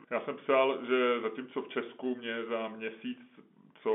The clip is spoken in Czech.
Já jsem psal, že zatímco v Česku mě za měsíc, co